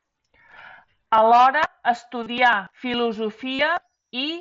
Alhora estudià filosofia i